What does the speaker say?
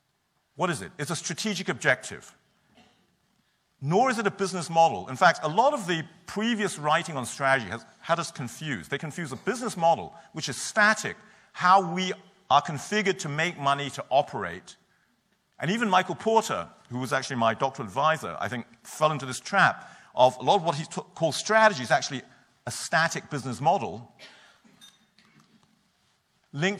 What is it? It's a strategic objective. Nor is it a business model. In fact, a lot of the previous writing on strategy has had us confused. They confuse a business model, which is static, how we are configured to make money to operate, and even Michael Porter, who was actually my doctoral advisor, I think fell into this trap of a lot of what he t- calls strategy is actually a static business model linked